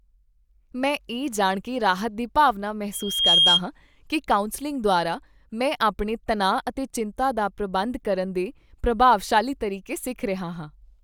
ਮੈਂ ਇਹ ਜਾਣ ਕੇ ਰਾਹਤ ਦੀ ਭਾਵਨਾ ਮਹਿਸੂਸ ਕਰਦਾ ਹਾਂ ਕੀ ਕਾਉਂਸਲਿੰਗ ਦੁਆਰਾ, ਮੈਂ ਆਪਣੇ ਤਣਾਅ ਅਤੇ ਚਿੰਤਾ ਦਾ ਪ੍ਰਬੰਧਨ ਕਰਨ ਦੇ ਪ੍ਰਭਾਵਸ਼ਾਲੀ ਤਰੀਕੇ ਸਿੱਖ ਰਿਹਾ ਹਾਂ।